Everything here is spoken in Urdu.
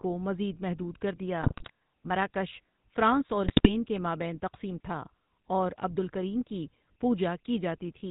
کو مزید محدود کردیا مراکش فرانس اور اسپین کے مابین تقسیم تھا اور عبدل کریم کی پوجا کی جاتی تھی۔